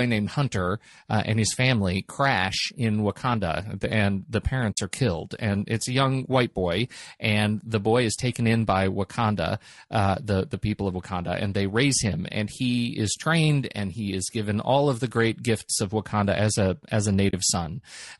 named Hunter uh, and his family crash in Wakanda, and the parents are killed. And it's a young white boy, and the boy is taken in by Wakanda, uh, the the people of Wakanda, and they raise him, and he is trained and and he is given all of the great gifts of Wakanda as a as a native son,